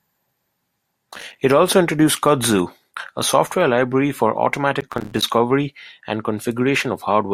It also introduced Kudzu, a software library for automatic discovery and configuration of hardware.